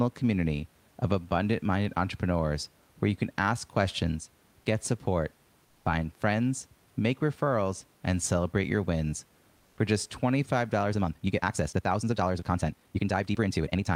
community of abundant minded entrepreneurs where you can ask questions, get support, find friends, make referrals, and celebrate your wins. For just $25 a month, you get access to thousands of dollars of content you can dive deeper into at any time.